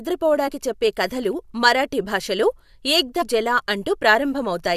నిద్ర పోవడానికి చెప్పే కధలు మరాఠీ భాషలో ఎక్దా జలా అంటూ ప్రారంభం అవుతాయి.